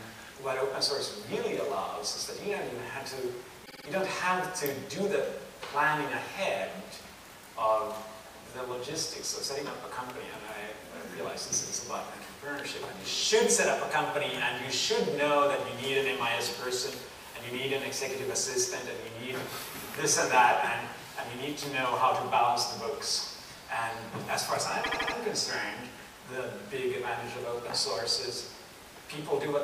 what open source really allows is that you don't even have to, you don't have to do the planning ahead of the logistics of setting up a company, and I, I realize this is about entrepreneurship, and you should set up a company, and you should know that you need an MIS person, and you need an executive assistant, and you need this and that, and, and you need to know how to balance the books. And as far as I'm concerned, the big advantage of open source is people do what